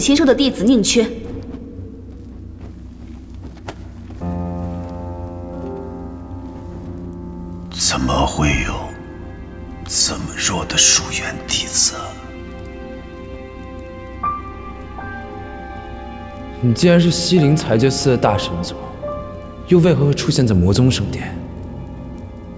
新收的弟子宁缺。怎么会有这么弱的书院弟子？你既然是西陵裁决司的大神族，又为何会出现在魔宗圣殿？